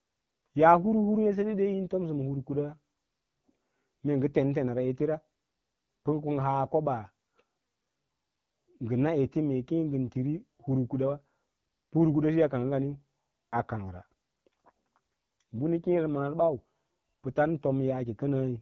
yaa huru hu huruya sedede yín tomsal ma huru kudwaya, mee ngə tentenara pə ngə ko ngə kobaa ngə na ete mee keẽ ngən tiri hur kudawa pə hur kudaasiyi yi kangga nganiu akangra. Bə nə keẽ maaso ɓau pə nə tomon yaake kənəi